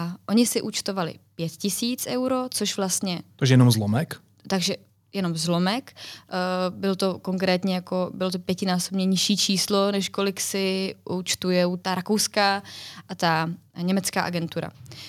oni si účtovali pět tisíc euro, což vlastně... To je jenom zlomek? takže jenom zlomek. Uh, byl to konkrétně jako, bylo to pětinásobně nižší číslo, než kolik si účtuje ta rakouská a ta německá agentura.